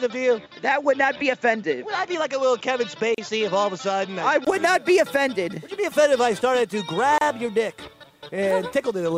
to you? That would not be offended. Would I be like a little Kevin Spacey if all of a sudden I, I would not be offended. Would you be offended if I started to grab your dick? and eh, tickled it a